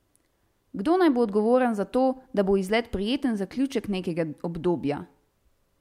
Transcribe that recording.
Kdo naj bo odgovoren za to, da bo izlet prijeten zaključek nekega obdobja?